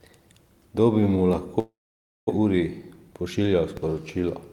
Kdo bi mu lahko uri pošiljal sporočilo?